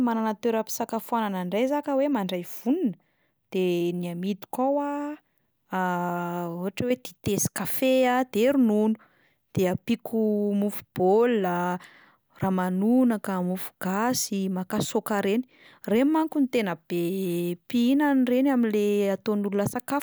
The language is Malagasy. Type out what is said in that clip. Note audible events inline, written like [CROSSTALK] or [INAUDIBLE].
manana toeram-pisakafoanana indray izaho ka hoe mandray vonona, de ny amidiko ao a [HESITATION] ohatra hoe dite sy kafe a, de ronono, de ampiko mofo baolina, ramanonaka, mofo gasy, makasaoka reny, reny manko no tena be [HESITATION] mpihinana reny amin'le ataon'olona sakafo